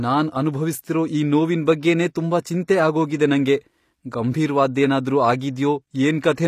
ನಾನ್ ಅನುಭವಿಸ್ತಿರೋ ಈ ನೋವಿನ್ ಬಗ್ಗೆನೇ ತುಂಬಾ ಚಿಂತೆ ಆಗೋಗಿದೆ ನಂಗೆ. ಗಂಭೀರ್ವಾದ್ದೇನಾದ್ರೂ ಆಗಿದ್ಯೋ ಏನ್ಕಥೆನೋ!